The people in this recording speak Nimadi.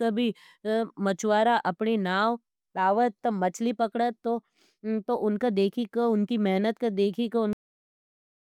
कभी-कभी मछवारा अपने नाव प आवज तो मचली पकड़त, तो उनका देखी का उनकी मेहनत का देखी का उनका संघर्ष